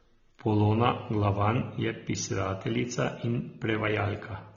Polona Glavan je pisateljica in prevajalka.